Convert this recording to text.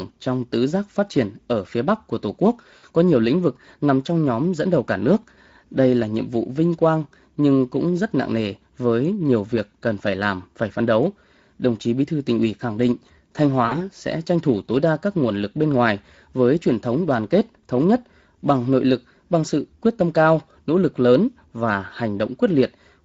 trong tứ giác phát triển ở phía Bắc của Tổ quốc, có nhiều lĩnh vực nằm trong nhóm dẫn đầu cả nước – đây là nhiệm vụ vinh quang nhưng cũng rất nặng nề với nhiều việc cần phải làm, phải phấn đấu. Đồng chí Bí thư tỉnh ủy khẳng định Thanh Hóa sẽ tranh thủ tối đa các nguồn lực bên ngoài với truyền thống đoàn kết, thống nhất bằng nội lực, bằng sự quyết tâm cao, nỗ lực lớn và hành động quyết liệt,